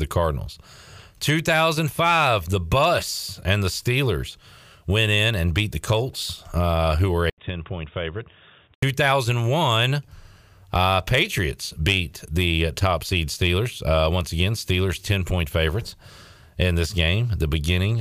the Cardinals. 2005, the Bus and the Steelers went in and beat the Colts, uh, who were a ten-point favorite. 2001. Uh, Patriots beat the top seed Steelers. Uh, once again, Steelers 10 point favorites in this game, the beginning